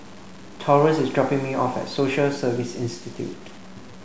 Taurus is dropping me off at Social Service Institute